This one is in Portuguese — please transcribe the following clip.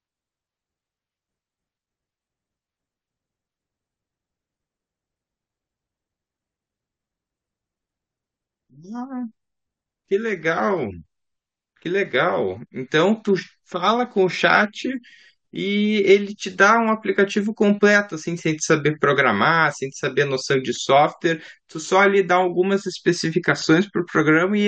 Ah, que legal, que legal. Então tu fala com o chat e ele te dá um aplicativo completo, assim, sem te saber programar, sem te saber a noção de software. Tu só lhe dá algumas especificações para o programa e